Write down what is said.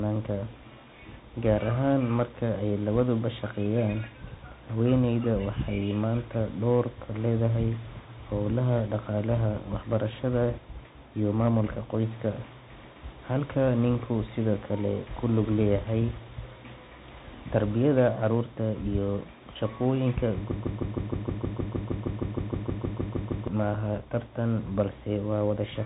bananka eh, gar ahan marka ey labadhuba shaqeyan haweneyda waxey manta dor kaledhahay howlaha daqalaaha waxbarashdha iyo mamulka qoyska, halka ninka sidhokale kulug leyahay tarbiyadha carurta iyo shaqoyinka mahan tartan balse wa wadha shaqeyn.